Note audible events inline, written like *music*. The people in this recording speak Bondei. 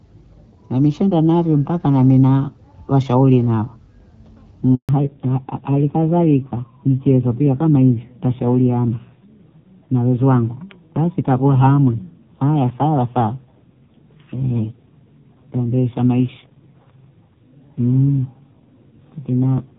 namishinda navyo mpaka nami *hesitation* na washauri nao *hesitation* ha- halikadhalika mchezo kama hivyo twashauriana na weziwangu basi twagu hamwe haya sawa sawa *hesitation* twaendesha Maisha *hesitation* tena